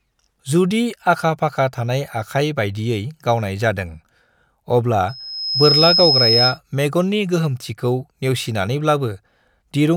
जुदि आखा-फाखा थानाय आखाय बायदियै गावनाय जादों, अब्ला बोरला गावग्राया मेगन्नि गोहोमथिखौ नेवसिनानैब्लाबो